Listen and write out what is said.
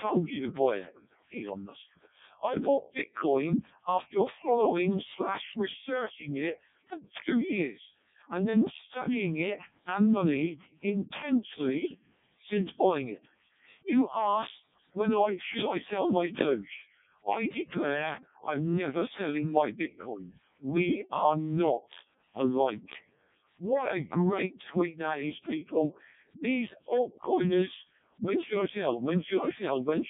told you to buy it. Elon Musk. I bought Bitcoin after following slash researching it for two years and then studying it and money intensely since buying it. You asked when I should I sell my Doge. I declare I'm never selling my Bitcoin. We are not alike. What a great tweet that is, people. These altcoiners, when should I sell? When should I sell? When